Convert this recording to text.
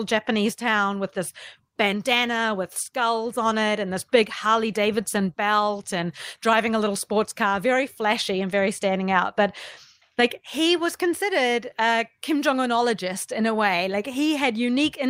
Japanese town with this bandana with skulls on it and this big Harley Davidson belt and driving a little sports car, very flashy and very standing out. But like he was considered a Kim Jong unologist in a way. Like he had unique